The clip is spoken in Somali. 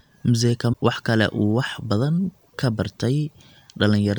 Mzee Kamau waxa kale oo uu wax badan ka bartay dhalinyarada